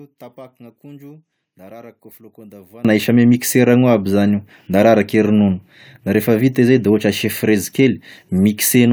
tapahiko gn'akondro da ararako flocon d'avoine ahisy ame mixeur agno aby zany da araraky e ronono, da refa vita zay da ohatra asia frezy kely, mixegnao